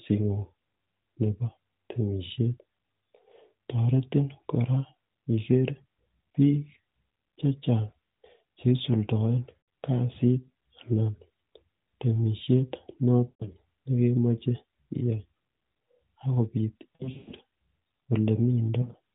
ng'ung' nebo temishet toretin kora iker biik chechang' cheisuldoen kasit anan temishet noton imoche iyat akobit iker ole mintoi